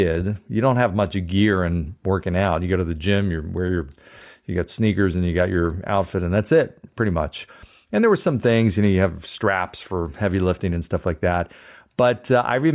did, you don't have much gear in working out. You go to the gym, you wear your you got sneakers and you got your outfit, and that's it, pretty much. And there were some things, you know, you have straps for heavy lifting and stuff like that. But uh, I